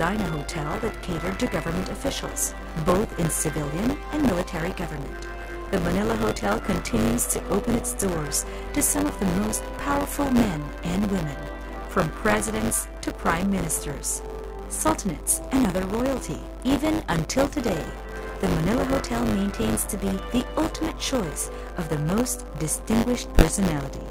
design a hotel that catered to government officials, both in civilian and military government. The Manila Hotel continues to open its doors to some of the most powerful men and women, from presidents to prime ministers, sultanates, and other royalty. Even until today, the Manila Hotel maintains to be the ultimate choice of the most distinguished personalities.